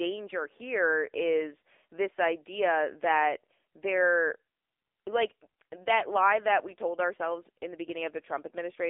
danger here is this idea that there like that lie that we told ourselves in the beginning of the Trump administration